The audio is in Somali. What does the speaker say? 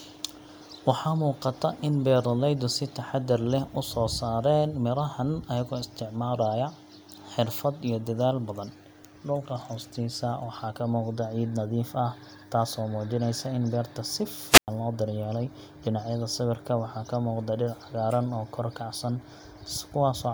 Waxaa muuqata in beeraleydu si taxaddar leh u soo saareen mirahan iyagoo isticmaalaya xirfad iyo dadaal badan. Dhulka hoostiisa waxaa ka muuqda ciid nadiif ah taasoo muujinaysa in beerta si fiican loo daryeelay. Dhinacyada sawirka waxaa ka muuqda dhir cagaaran oo kor u kacsan, kuwaasoo